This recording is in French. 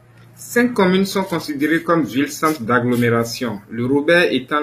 Cinq communes sont considérées comme villes-centres d'agglomération, Le Robert étant